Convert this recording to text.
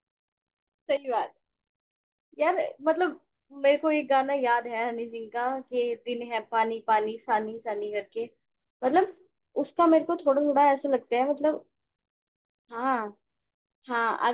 सही बात यार मतलब मेरे को एक गाना याद है हनी सिंह का कि दिन है पानी पानी सानी सानी करके मतलब उसका मेरे को थोड़ा थोड़ा ऐसा लगता है मतलब हाँ हाँ